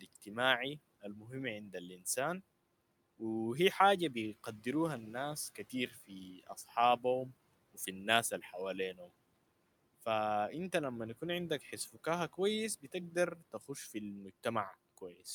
الاجتماعي المهم عند الإنسان و هي حاجة بيقدروها الناس كتير في أصحابهم و في الناس الحوالينهم، فإنت لما يكون عندك حس فكاهة كويس بتقدر تخش في المجتمع كويس.